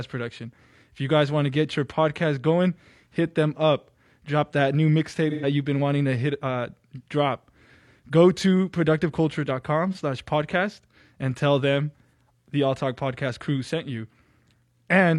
production. If you guys want to get your podcast going, hit them up. Drop that new mixtape that you've been wanting to hit uh, drop. Go to productiveculture.com slash podcast and tell them the All Talk Podcast crew sent you. And